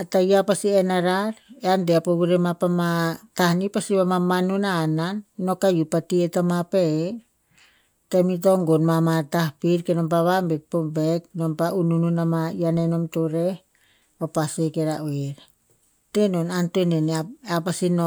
a taia pasi enn arar, ear deh po vure ma ama tah nih pasi va maman non a hanan no ka hiup ati atah ma pe'he. Tem ir to gon ma mah tah pir kenom pa vabet po bek nom pa ununun ama yian nom to reh, keo pa sue kira oer, tenon antoen an ear- ear pasi no